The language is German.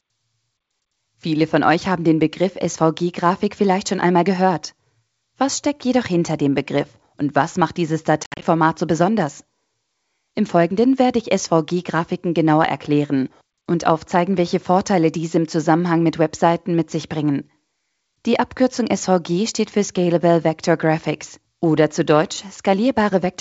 Viele von euch haben den Begriff SVG-Grafik vielleicht schon einmal gehört. Was steckt jedoch hinter dem Begriff und was macht dieses Dateiformat so besonders? Im Folgenden werde ich SVG-Grafiken genauer erklären und aufzeigen, welche Vorteile diese im Zusammenhang mit Webseiten mit sich bringen. Die Abkürzung SVG steht für Scalable Vector Graphics. Oder zu Deutsch skalierbare